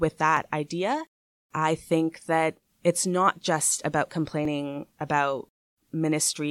with that idea I think that it's not just about complaining about ministry